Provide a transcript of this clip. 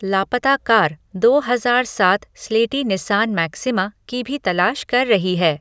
लापता कार, दो हजार सात स्लेटी निस्सान मैक्सिमा, की भी तलाश कर रही है।